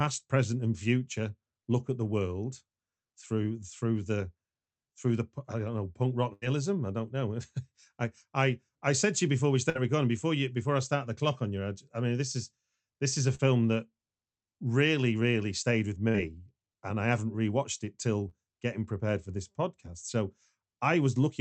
past, present, and future look at the world through through the through the I don't know punk rock nihilism. I don't know. I I I said to you before we started recording before you before I start the clock on you. I, I mean this is this is a film that really really stayed with me, and I haven't rewatched it till getting prepared for this podcast. So I was lucky